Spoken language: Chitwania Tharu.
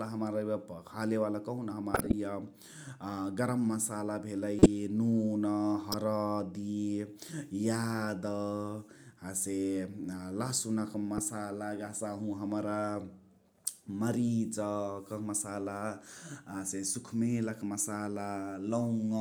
हमार एब घाले वाला कदेहुन हमार इअ गरम मसाला भेलइ, नुन्, हरदि, याद्, हसे लहसुनक मसाला गहसाहु हमरा । मरिच क मसाला, हसे सुखमेलक मसाला लौङ।